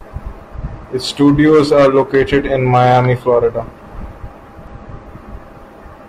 Its studios are located in Miami, Florida.